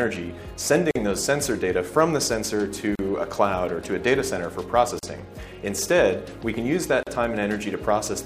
energy sending those sensor data from the sensor to a cloud or to a data center for processing. Instead, we can use that time and energy to process